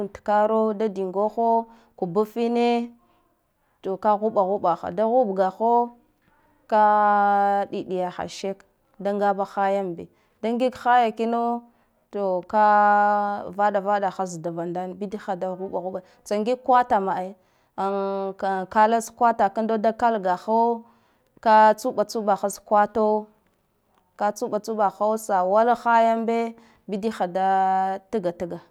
takro da dingoho, kubffine to ka huɓahuɓa ha da huɓgaho ka ɗiɗiya sheka da ngaba hayambi da ngig haya kino, to ka vaɗa vaɗa ha za dva ndan bidigha da huɗa huɗa tsa ngig kwa ta ai, an kla za kwa karda dakal gaho ka tsuɓa tsuɓa ha za kwata ka tsuɓa tsuɓa ho sawala hayanbe bidig ha da tgatga.